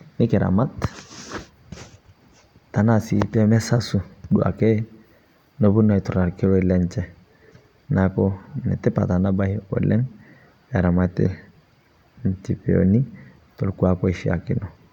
tanaa sii peemesasuu noponuu aituraa lkiloi lenchee